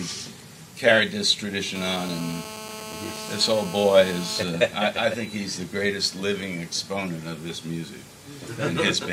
carried this tradition on and this old boy is, uh, I, I, think he's the greatest living exponent of this music and his